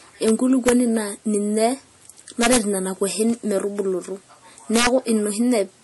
enkulukuoni naa ninye naret nena kwashen metubulutu neeku ina oshi nye